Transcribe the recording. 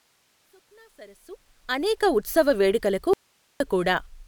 సుఖ్నా సరస్సు అనేక ఉత్సవ వేడుకలకు కూడా.